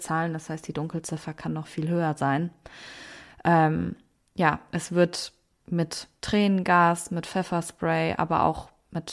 Zahlen, das heißt, die Dunkelziffer kann noch viel höher sein. Ähm, ja, es wird mit Tränengas, mit Pfefferspray, aber auch mit